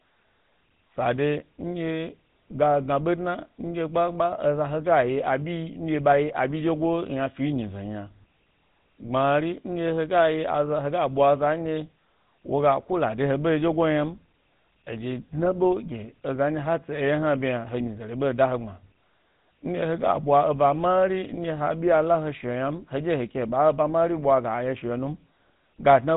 Sade nɗye-ga gna ɓe dna nɗye gba gba, eza hega yi aɗyi nɗye ɓa yi aɓyi ɗye go yna fi nyi ze yna. Gbmari, nɗye hega yi aza, hega ɓwa aza nɗye woga kula de he ɓe ɗyego yna ni eɗye dna ɓe gye eza nɗye wa tsi eye hna ɓye hna he nyize re ɓ e da he gbma nɗye hega ɓwa eba mari nɗye ha aɓyi a la he shi’o ynam, heɗye he ke ɓa e ba mari ɓwa ga ye shi’o num ga dna